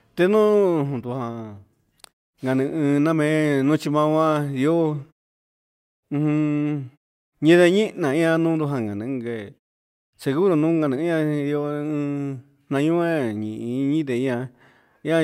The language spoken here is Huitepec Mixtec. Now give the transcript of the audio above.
te noo vaha nanihin namee cuchicuaha nuun ujun ñinde ihna ian nuun guee seguro nuna ndoo ian een naun een yain